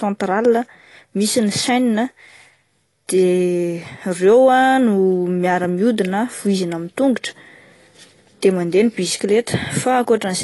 centrale, misy ny chaine de ireo ah no miara-mihidina vohizina amin'ny tongotra de mandeha ny bisikileta fa akotran'izay